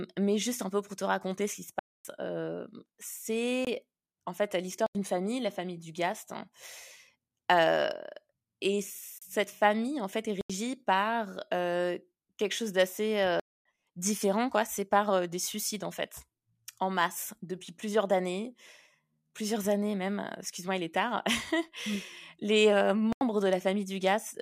mais juste un peu pour te raconter ce qui se passe. c'est en fait l'histoire d'une famille, la famille du Gast. Hein. et cette famille en fait est régie par quelque chose d'assez différent, quoi. C'est par des suicides en fait, en masse, depuis plusieurs années plusieurs années même, euh, excuse-moi, il est tard, les euh, membres de la famille du euh,